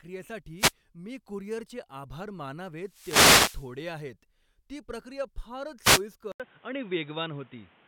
प्रक्रियेसाठी मी कुरिअरचे आभार मानावेत तेवढे थोडे आहेत, ती प्रक्रिया फारच सोयीस्कर आणि वेगवान होती.